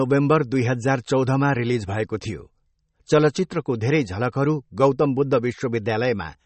November, दुई हजार चौधमा रिलिज भएको थियो। चलचित्रको धेरै झलकहरू गौतम बुद्ध विश्वविद्यालयमा